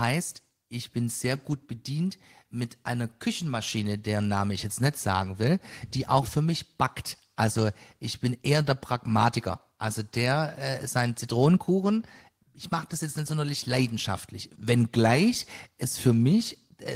heißt, ich bin sehr gut bedient mit einer Küchenmaschine, deren Name ich jetzt nicht sagen will, die auch für mich backt. Also, ich bin eher der Pragmatiker. Also, der äh, seinen Zitronenkuchen, ich mache das jetzt nicht sonderlich leidenschaftlich, wenngleich es für mich äh,